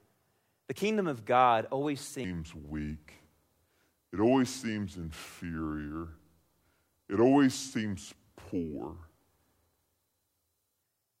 the kingdom of God always seems weak. It always seems inferior. It always seems poor.